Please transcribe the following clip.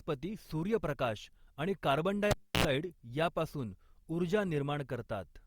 वनस्पती सूर्यप्रकाश आणि कार्बनडाय ऑक्साईड यापासून उर्जा निर्माण करतात.